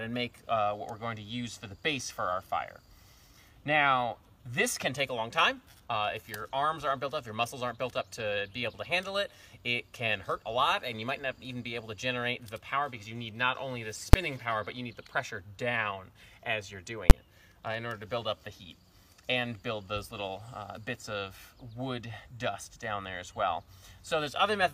and make uh, what we're going to use for the base for our fire. Now, this can take a long time. Uh, if your arms aren't built up, your muscles aren't built up to be able to handle it, it can hurt a lot, and you might not even be able to generate the power because you need not only the spinning power, but you need the pressure down as you're doing it uh, in order to build up the heat and build those little uh, bits of wood dust down there as well. So there's other methods